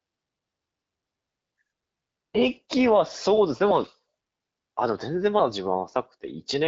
駅はそうです。でも、あ、でも全然まだ自分は浅くて1